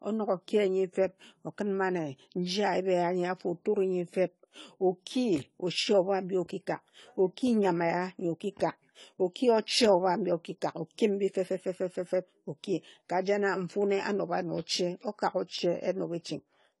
onog okie nyi fe eb okhin mane nje ayip anyi afo o ture nyi feb, oki oshi obha mbi o ki kak, o ki nyam eya nyi o ki kak, o ki oche obha mbi o ki kak, o kim mbi fe fe feb o ki, ka jena nfune a nobha na oche, okak o che enob eching.